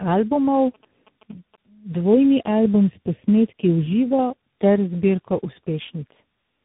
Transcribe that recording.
albumov, dvojni album s posnetki v živo ter zbirko uspešnic.